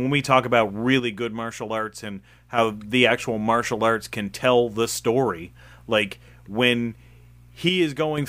when we talk about really good martial arts and how the actual martial arts can tell the story, like when he is going